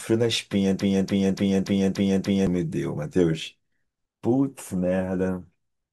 frio na espinha de me deu, Matheus. Putz, merda.